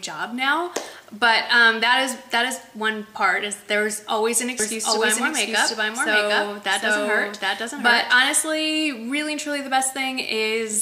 job now, but um, that is that is one part is there's always an excuse to buy more makeup, so that doesn't hurt. But honestly, really and truly the best thing is